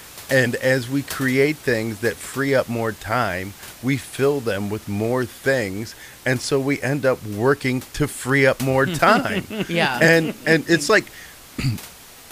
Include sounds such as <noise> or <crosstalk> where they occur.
And as we create things that free up more time, we fill them with more things, and so we end up working to free up more <laughs> time. yeah. And and it's like <clears throat>